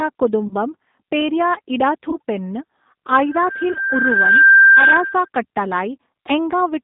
Kudumbam, Periya Idathu Penn, Aayirathil Oruvan, Arasa Kattalai, Enga